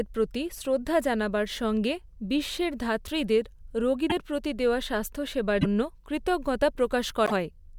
প্ৰতি শ্ৰদ্ধা জানাবার সঙ্গে বিশ্বের ধাত্রীদের রোগীদের প্ৰতি দেওয়া স্বাস্থ্যসেবার জন্য কৃতজ্ঞতা প্ৰকাশ করা হয়।